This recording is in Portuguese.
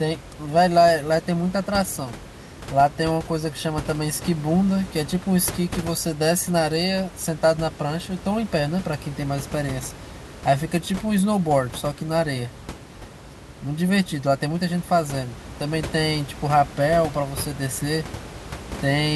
Tem, vai lá, lá tem muita atração. Lá tem uma coisa que chama também esquibunda, que é tipo um esqui que você desce na areia, sentado na prancha, então em pé, né? Pra quem tem mais experiência. Aí fica tipo um snowboard, só que na areia. Muito divertido, lá tem muita gente fazendo. Também tem tipo rapel pra você descer.